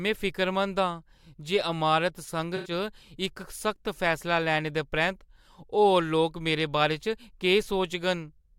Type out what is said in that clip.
में फिकरमंद आं जे अमारत संघ च इक सख्त फैसला लैने दे परैंत्त होर लोक मेरे बारे च केह् सोचङन।